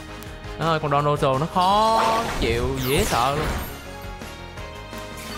Rồi, con Donald nó khó chịu dễ sợ luôn